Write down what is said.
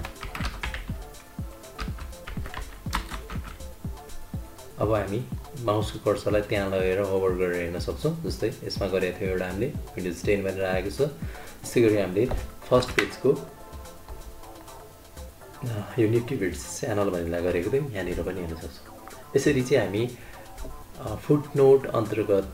अब हामी माउसको कर्सरलाई त्यहाँ लगेर ओभर गरेर हेर्न सक्छौँ जस्तै यसमा गरेको थियो एउटा हामीले विन्डोज टेन भनेर आएको छ त्यसै गरी हामीले फर्स्ट पेजको यो निफ्टी बिट्स च्यानल भनेर गरेको थियौँ यहाँनिर पनि हेर्न सक्छौँ यसरी चाहिँ हामी फुट नोट अन्तर्गतको